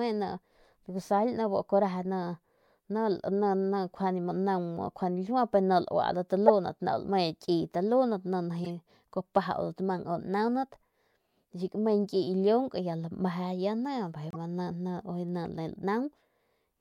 me ni bu kuaju reje ninaung ni nkjuande naung ljiua pero ni lauadat talundat lame kiyet talundat kuaju pajaudat pa naundat si kame ñkiy ki lunk ya lameje ya ni ya ujuy ya lanaung